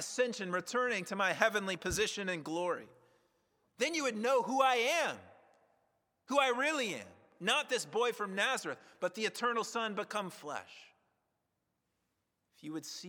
ascension, returning to my heavenly position and glory? Then you would know who I am, who I really am. Not this boy from Nazareth, but the eternal Son become flesh. If you would see